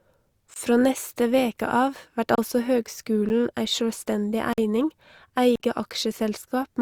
Frå neste veke av vert altså høgskulen ei sjølvstendig eining , eit eige aksjeselskap